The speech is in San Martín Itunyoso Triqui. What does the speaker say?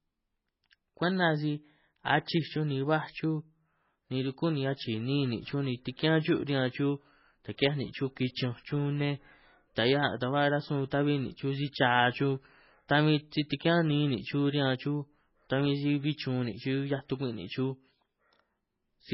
kwenta si achij chuj ni baj chuj ni ruku ni achii nni nin' chuj ni tikián chú riñan chuj, taj ki'hiaj nin' chuj kichi'ñanj chuj nej taj 'hiaj ta ba rasun ta'bi nin' chuj si cha chuj ta huin si tikián nni nin' chuj riñan chu ta bin si bin chun nin' chuj 'hiaj tukwi' nin' chuj,